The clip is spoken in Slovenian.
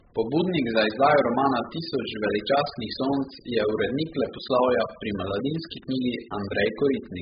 Pobudnik za izdajo romana Tisoč veličastnih sonc je urednik leposlovja pri Mladinski knjigi Andrej Koritnik.